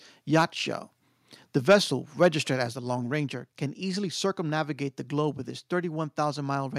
Yacht Show. The vessel, registered as the Long Ranger, can easily circumnavigate the globe with its 31,000 mile